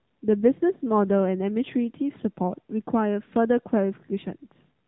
the business model and administrative support require further clarifications